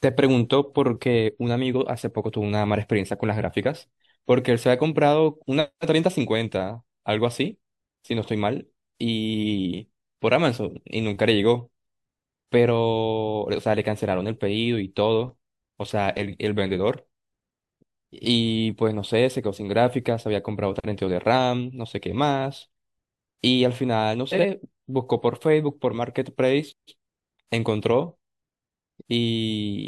Te pregunto porque un amigo hace poco tuvo una mala experiencia con las gráficas, porque él se había comprado una 3050, algo así, si no estoy mal, y por Amazon, y nunca le llegó, pero, o sea, le cancelaron el pedido y todo, o sea, el, el vendedor, y pues no sé, se quedó sin gráficas, había comprado 32 de RAM, no sé qué más, y al final, no sé, buscó por Facebook, por Marketplace, encontró, y